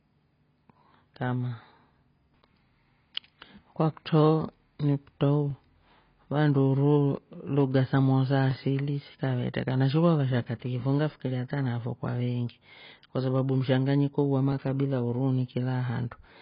ngamaa. Kwakutro ni kutro vandu uruhu lugha samwao sa asili sikavetreka shi kwa vashaka tiki fo ngafikiri hata naafo kwa veengi kwa sababu mshanganyiko wo wamakabila uruu ni kila handu